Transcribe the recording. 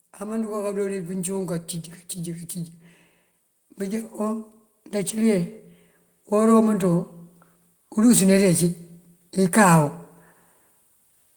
amadunke karowu dí pëncuŋ kancíj kancíj kancíj bëjënko ndacëliye. Uwora umënţun ngëlus neţe cí ikaw